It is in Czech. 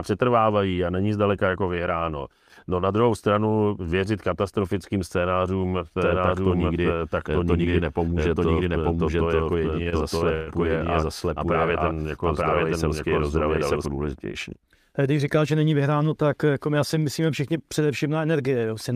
přetrvávají a není zdaleka jako věc ráno. No na druhou stranu věřit katastrofickým scénářům, eh, tak to nikdy, eh, to nikdy nepomůže, to, eh, to, to jako jedině zaslepuje a, a právě ten jako zdravý selský rozum je daleko důležitější. Když říkal, že není vyhráno, tak jako my asi myslíme všichni především na energie, jo.